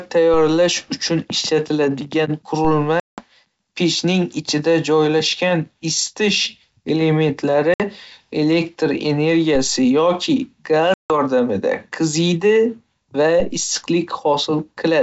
tayyorlash uchun ishlatiladigan qurilma. Pechning ichida joylashgan isitish elementlari elektr energiyasi yoki gaz yordamida qiziydi va issiqlik hosil qiladi.